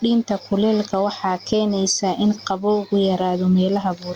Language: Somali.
Kordhinta kuleylka waxay keeneysaa in qabowgu yaraado meelaha